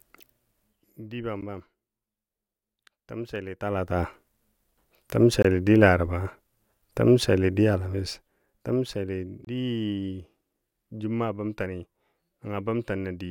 Di bambam təseli talata təseli di Laraba təmseli di alhamis juma'a bəmtəni nənga bəmtən nə di